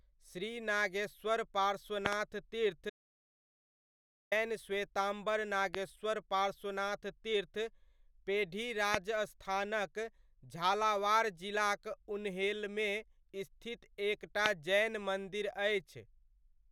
श्री नागेश्वर पार्श्वनाथ तीर्थ जैन श्वेताम्बर नागेश्वर पार्श्वनाथ तीर्थ पेढ़ी राजस्थानक झालावाड़ जिलाक उन्हेलमे स्थित एक टा जैन मन्दिर अछि।